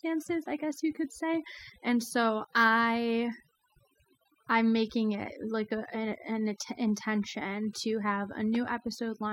I guess you could say. And so I I'm making it like a, an, intention to have a new episode